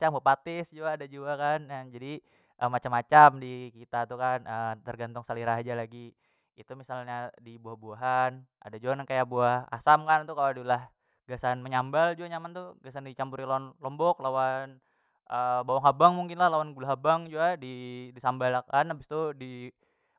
bepatis jua ada jua kan na jadi macam- macam dikita tu kan tergantung selera haja lagi itu misal nya dibuah- buahan ada jua nang kaya buah asam kan tu kawa diolah gasan menyambal jua nyaman tu gasan dicampuri lawan lombok lawan bawang habang mungkin lah lawan gula habang jua di- disambal akan habis tu dimakan